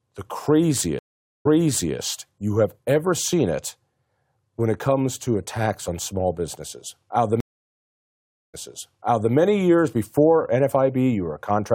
the craziest you have ever seen it when it comes to attacks on small businesses? Out of the many years before NFIB, you were a contract